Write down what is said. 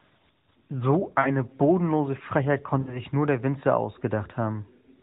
So eine bodenlose Frechheit konnte sich nur der Winzer ausgedacht haben.